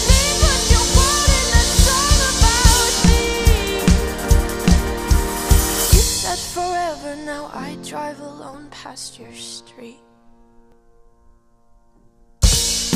But now I drive alone past your street.